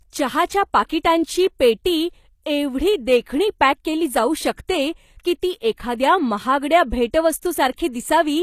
चहाच्या पाकिटांची पेटी एवढी देखणी पॅक केली जाऊ शकते की ती एखाद्या महागड्या भेटवस्तूसारखी दिसावी,